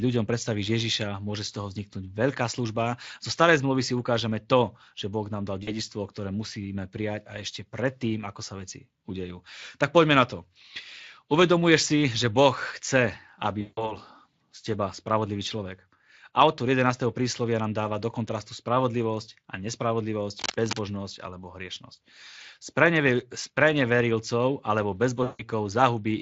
ľuďom predstavíš Ježiša, môže z toho vzniknúť veľká služba. Zo starej zmluvy si ukážeme to, že Boh nám dal dedistvo, ktoré musíme prijať a ešte predtým, ako sa veci udejú. Tak poďme na to. Uvedomuješ si, že Boh chce, aby z teba spravodlivý človek. Autor 11. príslovia nám dáva do kontrastu spravodlivosť a nespravodlivosť, bezbožnosť alebo hriešnosť. Sprene verilcov alebo bezbožníkov zahubí